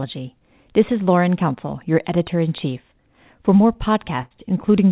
This is Laurin Council, your editor in chief. For more podcasts, including